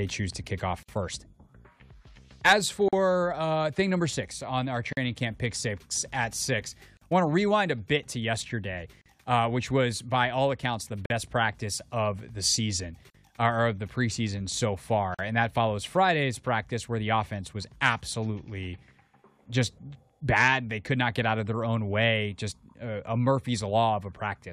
they choose to kick off first as for uh, thing number six on our training camp pick six at six, I want to rewind a bit to yesterday, uh, which was by all accounts the best practice of the season uh, or of the preseason so far. And that follows Friday's practice where the offense was absolutely just bad. They could not get out of their own way, just a, uh, a Murphy's Law of a practice.